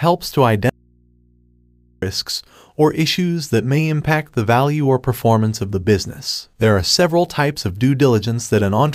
helps to identify risks or issues that may impact the value or performance of the business. There are several types of due diligence that an